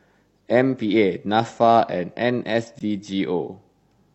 M P A NAFA and N S D G O